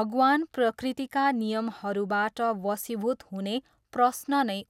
भगवान प्रकृतिका नियमहरूबाट वशीभूत हुने प्रश्न नै